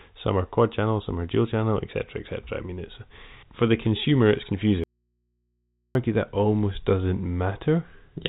Some are quad channel, some are dual channel, etc., etc. I mean it's for the consumer, it's confusing. argue that almost doesn't matter. Yeah,